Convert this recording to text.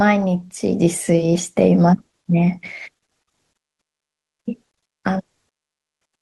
毎日自炊していますね。あ、